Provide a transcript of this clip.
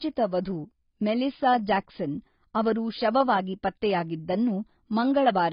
ನಿಶ್ಚಿತ ವಧು Melissa Jackson, ಅವರು ಶವವಾಗಿ ಪತ್ತೆಯಾಗಿದ್ದನ್ನು ಮಂಗಳವಾರ